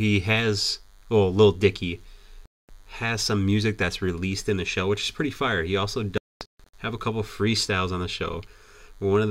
he has oh, Lil Dicky has some music that's released in the show, which is pretty fire. He also does have a couple freestyles on the show. One of